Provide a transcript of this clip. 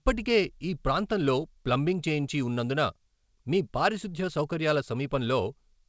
ఇప్పటికే ఈ ప్రాంతంలో ప్లంబింగ్ చేయించి ఉన్నందున మీ పారిశుధ్య సౌకర్యాల సమీపంలో